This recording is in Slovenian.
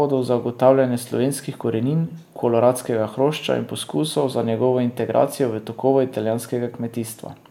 za ugotavljanje slovenskih korenin koloradskega hrošča in poskusov za njegovo integracijo v tokove italijanskega kmetijstva.